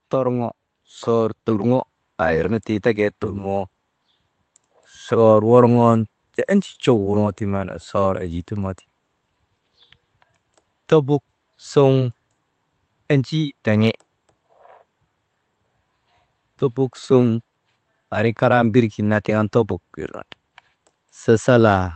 torŋo, soor turŋo aa irnu ii teket turŋoo soor worŋon jaa enii cow worŋoo tiŋ an soor yiturŋoti tobuk suŋ enjii taŋi, tobuk suŋ ari karaa mbir kin naa tiŋ an tobuk wirnuti, sasalaa